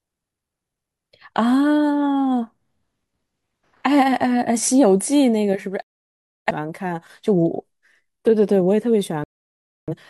啊？哎哎哎哎，《西游记》那个是不是？欢看，就我，对对对，我也特别喜欢